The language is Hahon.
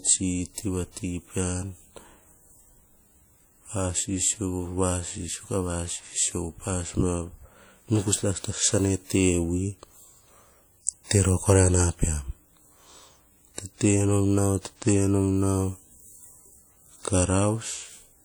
am buar tena rova kora na pean. Vasisio ka vasisio upas me am buar tena rova kora na pean, tete nom nau, tete nom nau, karaus